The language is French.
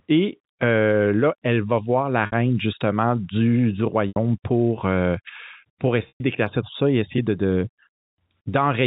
Et là, elle va voir la reine justement du, du royaume pour, pour essayer d'éclaircir tout ça et essayer de, d'enrayer